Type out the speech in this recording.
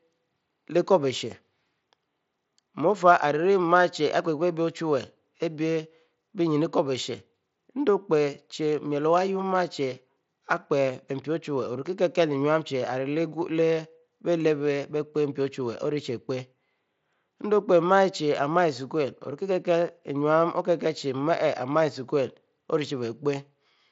ikobiesheh, mu ofieh ari miel ari|pie-pie biempi ochuwue, abie beyen ikobiesheh ipie biempi ochwue, ori chie pie endieh opi nu achie ma esukle, orikile enue ochi pie-ari mu arieh ma leh-bie